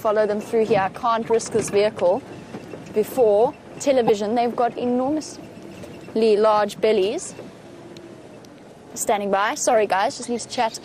follow them through here. I can't risk this vehicle. Before television, they've got enormously large bellies. Standing by. Sorry, guys, just need to chat.